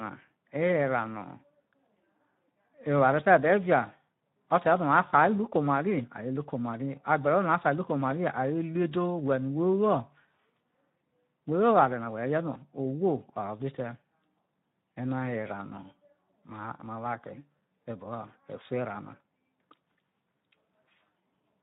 eye erao no̠ eware te̠ be via ote ro̠ no̠ are lu ko oma ri are luko oma ri agbe̠ ro̠no̠ ata ru ke oma ri ha are lu edo whe no̠ whe wo̠ oware na we re rie no owho oro ete ena ho erao no̠ a like evao o̠fe̠ erao na